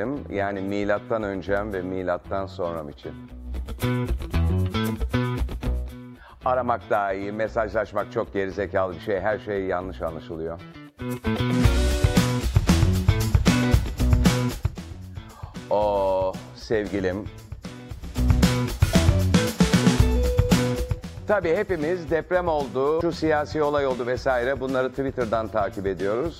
Yani milattan öncem ve milattan sonram için. Aramak daha iyi, mesajlaşmak çok gerizekalı bir şey. Her şey yanlış anlaşılıyor. O oh, sevgilim, Tabii hepimiz deprem oldu, şu siyasi olay oldu vesaire bunları Twitter'dan takip ediyoruz.